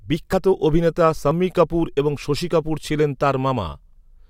বিখ্যাত অভিনেতা শাম্মী কাপুর এবং শশী কাপুর ছিলেন তার মামা।